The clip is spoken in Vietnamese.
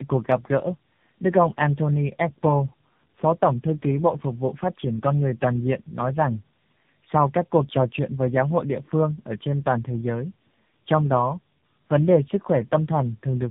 cuộc gặp gỡ, Đức ông Anthony Ekpo, Phó Tổng Thư ký Bộ Phục vụ Phát triển Con Người Toàn diện nói rằng sau các cuộc trò chuyện với giáo hội địa phương ở trên toàn thế giới. Trong đó, vấn đề sức khỏe tâm thần thường được